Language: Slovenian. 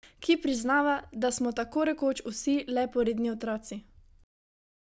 Ki priznava, da smo tako rekoč vsi le poredni otroci.